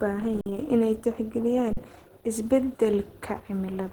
baahan yihiin inay tixgeliyaan isbeddelka cimilada.